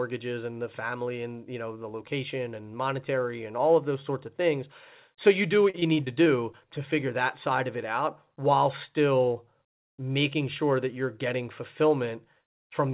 mortgages and the family and you know the location and monetary and all of those sorts of things so you do what you need to do to figure that side of it out while still making sure that you're getting fulfillment from